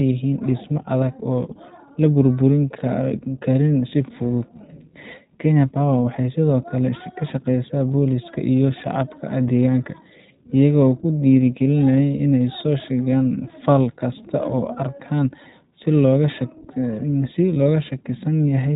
leeyihiin dhismo adag oo la burburin karin si fudud. Kenya Power, waxay sidoo kale la shaqeysaa booliiska iyo shacabka deegaanka, iyagoo ku dhiirrigeliya inay soo sheegaan fal kasta oo ay arkaan oo looga shakisan yahay